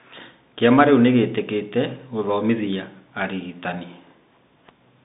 Kĩama rĩu nĩ gĩtĩkĩrĩte gũthomithia arigitani.